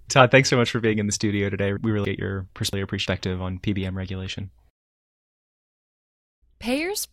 Todd, thanks so much for being in the studio today. We really appreciate your perspective on PBM regulation. Payers,